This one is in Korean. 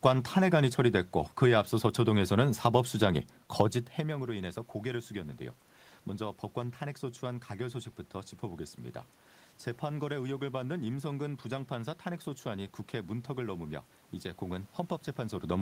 법관 탄핵안이 처리됐고 그에 앞서 서초동에서는 사법수장이 거짓 해명으로 인해서 고개를 숙였는데요. 먼저 법관 탄핵 소추안 가결 소식부터 짚어보겠습니다. 재판거래 의혹을 받는 임성근 부장판사 탄핵 소추안이 국회 문턱을 넘으며 이제 공은 헌법재판소로